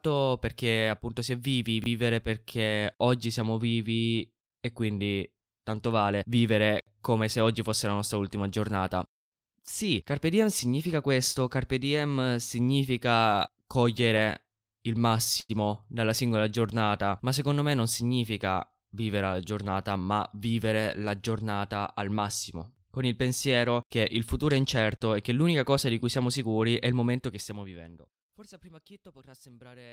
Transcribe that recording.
perché appunto si è vivi, vivere perché oggi siamo vivi e quindi tanto vale vivere come se oggi fosse la nostra ultima giornata. Sì, Carpe Diem significa questo, Carpe Diem significa cogliere il massimo dalla singola giornata, ma secondo me non significa vivere la giornata, ma vivere la giornata al massimo con il pensiero che il futuro è incerto e che l'unica cosa di cui siamo sicuri è il momento che stiamo vivendo. Forse a primo acchito potrà sembrare